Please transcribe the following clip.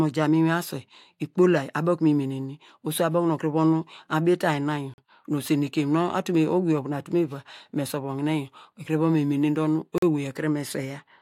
mo ja mu inwin aswei, kpola abo kunu mi menene, oso abo okunu okunu von abitainy na yor nu osenekem nu atum, owey ovu nu atum eva me sovogne yor ekuru von me menene dor nu ewey kre me sireiya